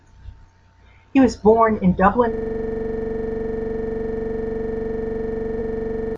He was born in Dublin,